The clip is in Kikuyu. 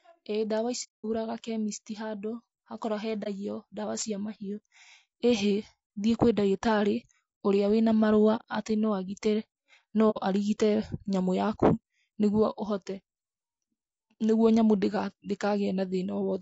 ĩ, ndawa icio ngũraga chemist handũ, hakowro hendagio ndawa cia mahiũ. ĩhĩ, thiĩ kwĩ ndagitarĩ ũrĩa wĩna marũa atĩ no agitĩra, no arigite nyamũ yaku nĩguo ũhote, nĩguo nyamũ ndĩkagĩa na thĩna o wothe